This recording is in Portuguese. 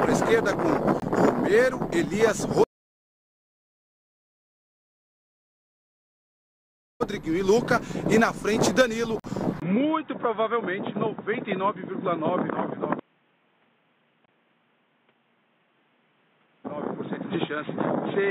para a esquerda com Primeiro, Elias Rodriguinho e Luca. E na frente, Danilo, muito provavelmente 99,999%. de chance de ser